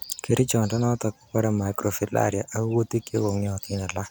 Kerichondoniton kobore microfilaria ak ng'utik chekong'iotin alak.